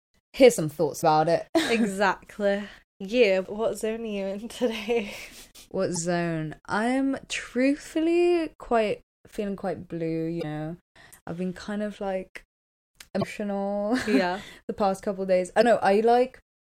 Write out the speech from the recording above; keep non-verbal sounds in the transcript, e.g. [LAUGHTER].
hear some thoughts about it. [LAUGHS] exactly. Yeah, what zone are you in today? [LAUGHS] what zone? I'm truthfully quite feeling quite blue, you know. I've been kind of like emotional [LAUGHS] yeah the past couple days. I know, I like